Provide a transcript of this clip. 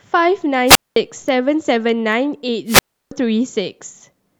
five nine six seven seven nine eight three six